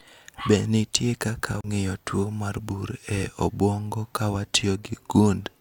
Be nitie kaka ng'iyo tuo mar bur e obwongo kawatio gi gund